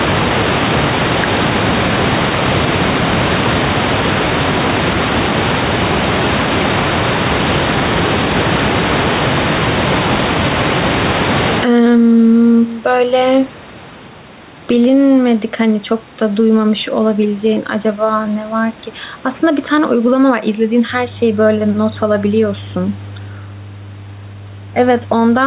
Em, böyle bilinmedik hani çok da duymamış olabileceğin acaba ne var ki? Aslında bir tane uygulama var. İzlediğin her şeyi böyle not alabiliyorsun. Evet, ondan